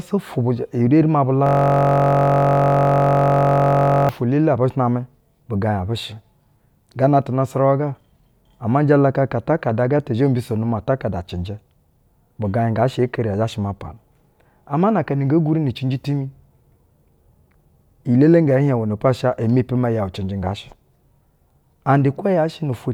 ofwo eri ma bu ofwo-elele na abu namɛ, bugaiŋ abu shɛ. Gana tu-unasarawa ga, ama jalakaka utakada gata zhɛ mbisono maa utakada cɛnjɛ, bugaiŋ nga shɛ. ee keri eye azha shɛ ma pana. Ama na-aka ngɛ gwuri na cɛnjɛ timi, iyi-elele hien, iwɛnɛpo, asha mepi maa yɛu vɛnjɛ nga shɛ keeni kwo yaa shɛ nøo-ofwo